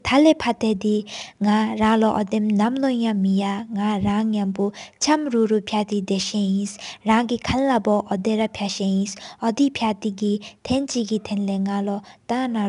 ནག་ལོ་མཁན་ཐེན་བོ་ལབ་ཏེ་གི། ཁུ་ར་ཁུ་ར་ནོ་སམ་ཐང་དི་ཀབ་སུ་དེ། མན་པོ་ནང་ས་ཧོ་ནེ་གི་ཁུ་ལོ་ལབས་སེ། ཅི་ལམ་ཁ་གུ་གུ་ཀབ་སོ་དེ་གེ་དེ། མེ་དི་ཆུ་གི་ཁེག་ཧོན་ནོ་བཻ་ནང། ཏེ་ཅི་ལོ་དི་ན་ཅ་དུ་ཁ་ཨདེ་ན་ཅ་དེ་གོཡ།